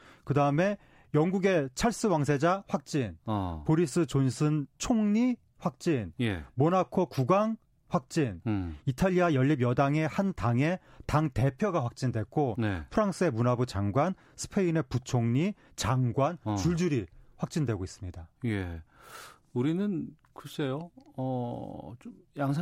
그다음에 영국의 찰스 왕세자 확진, 어. 보리스 존슨 총리 확진, 예. 모나코 국왕 확진, 음. 이탈리아 연립 여당의 한 당의 당 대표가 확진됐고 네. 프랑스의 문화부 장관, 스페인의 부총리, 장관 어. 줄줄이 확진되고 있습니다. 예. 우리는 글쎄요, 어, 좀 양상이